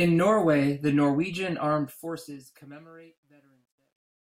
In Norway the Norwegian Armed Forces commemorate Veteran's Day.